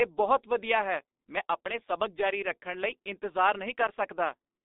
ਇਹ ਬਹੁਤ ਵਧੀਆ ਹੈ! ਮੈਂ ਆਪਣੇ ਸਬਕ ਜਾਰੀ ਰੱਖਣ ਲਈ ਇੰਤਜ਼ਾਰ ਨਹੀਂ ਕਰ ਸਕਦਾ।